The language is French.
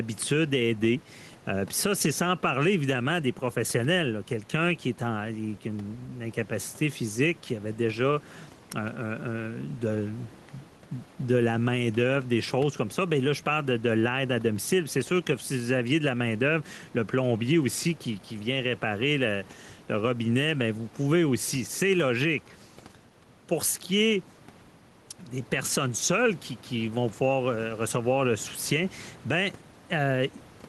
l'habitude d'aider. Euh, puis ça, c'est sans parler évidemment des professionnels, quelqu'un qui est en qui a une incapacité physique, qui avait déjà de de la main-d'œuvre, des choses comme ça. Bien là, je parle de, l'aide à domicile. C'est sûr que si vous aviez de la main-d'œuvre, le plombier aussi qui, vient réparer le, robinet, bien, vous pouvez aussi. C'est logique. Pour ce qui est des personnes seules qui, qui vont pouvoir euh, recevoir le soutien, ben euh,